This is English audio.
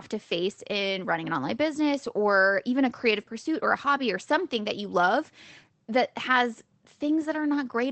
to face in running an online business or even a creative pursuit or a hobby or something that you love that has things that are not great